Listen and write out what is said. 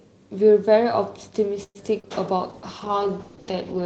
we'll very optimistic about how that will